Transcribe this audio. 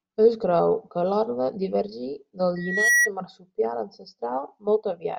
Es creu que l'ordre divergí del llinatge marsupial ancestral molt aviat.